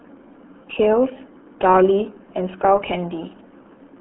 Kiehl's Darlie and Skull Candy